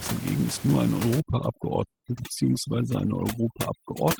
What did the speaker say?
hingegen ist nur ein Europaabgeordneter beziehungsweise eine Europaabgeordnete